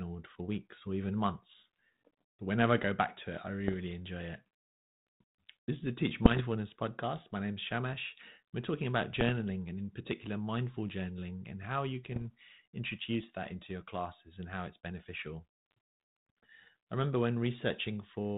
for weeks or even months. But whenever I go back to it, I really, really enjoy it. This is the Teach Mindfulness podcast. My name is Shamash. We're talking about journaling and, in particular, mindful journaling and how you can introduce that into your classes and how it's beneficial. I remember when researching for